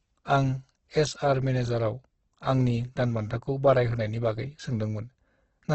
आं एचआर मेनेजारनाव आंनि दानबान्थाखौ बारायहोनायनि बागै सोंदोंमोन,